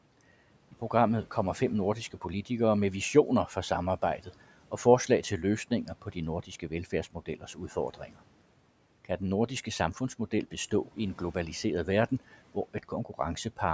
I programmet kommer fem nordiske politikere med visioner for samarbejdet og forslag til løsninger på de nordiske velfærdsmodellers udfordringer. Kan den nordiske samfundsmodel bestå i en globaliseret verden, hvor et konkurrenceparameter